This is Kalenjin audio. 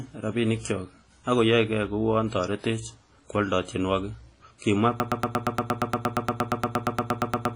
rabinikyok ak koyoege ko uon toretech kooldo tienwogik,"Kimwa